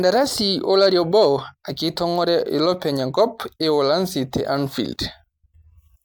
Kandarasi olari obo ake itongóre ilopeny enkop e uholanzi te anfield